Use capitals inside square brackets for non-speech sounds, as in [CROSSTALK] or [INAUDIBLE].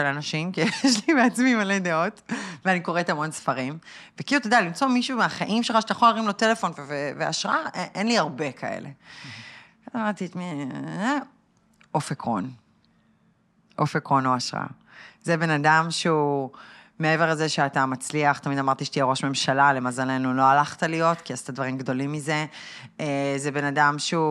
אנשים, כי [LAUGHS] יש לי בעצמי מלא דעות, ואני קוראת המון ספרים. וכאילו, אתה יודע, למצוא מישהו מהחיים שלך שאתה יכול להרים לו טלפון והשראה, אין לי הרבה כאלה. אמרתי, את מי... אופק רון. אופק רון הוא השראה. זה בן אדם שהוא... מעבר לזה שאתה מצליח, תמיד אמרתי שתהיה ראש ממשלה, למזלנו לא הלכת להיות, כי עשית דברים גדולים מזה. אה, זה בן אדם שהוא